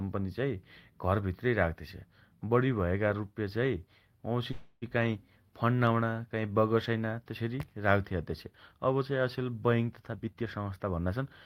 सम्पत्ति चाइ घरभित्रै राख्तेछे । बढी भएका रुप्पे चाइ वाउँछि काई फण्न्नाउम्णा, बगसैना तेसइ अरि राख्ते अद्देछे । अब चाइ अछेल बैंक तथा वित्तीय संस्था भन्ना छन्